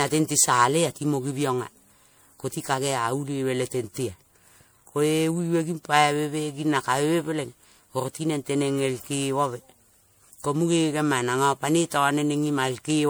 tentea salea timo geviongea, ko ti ka gea uleve le tentea. Ko wive nging paive ne nakaveme teneng el kevove ko munge ngengma